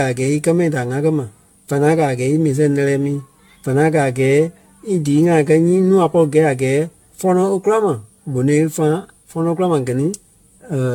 gɛ́ a gɛɛ í kɛ mɛni da ŋaa káa ma. Va ŋaŋ gɛ́ a gɛɛ í mii sɛŋ lɛ́lɛɛ mii. Va ŋaŋ gɛ́ a gɛɛ í dii ŋai kɛ́ nyii nuu a pɔri gɛi a gɛɛ fɔ̃́nɔ e kula mai gbonôi e faai fɔ̃́nɔ e kula mai gɛ ni